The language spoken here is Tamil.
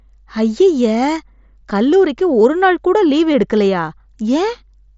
ஐய்யய, கல்லூரிக்கு ஒரு நாள் கூட லீவு எடுக்கலயா? ஏன்?